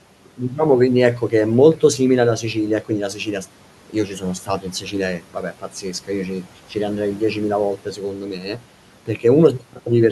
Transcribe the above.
diciamo quindi ecco che è molto simile alla Sicilia, e quindi la Sicilia, io ci sono stato in Sicilia, e, vabbè, è pazzesca, io ci, ci riandrei 10.000 volte secondo me, perché uno si fa